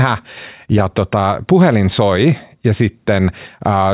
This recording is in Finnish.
tehdä, ja tota, puhelin soi, ja sitten äh,